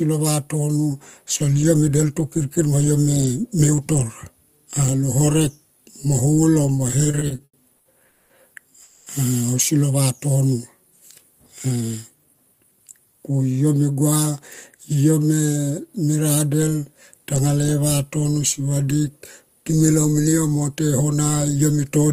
lo vatono sol yo me deltu kirkir mo yo me utor alo horek mo holo va herek ausi lo vatono. Ku yo me gua yo me radel tonga le vatono si vadik time long yo me te e hona yo todi